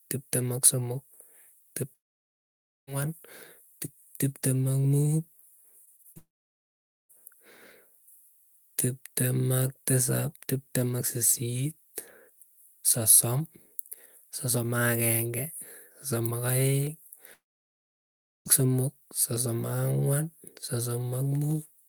tiptem ak somok, tiptem ang'wan, tiptem ak muut, tiptem ak tisap, tiptem ak sisit, sosom, sosom ak ageng'e, sosom ak aeng, ak somok, sosom ak angwan, sosom ak muut,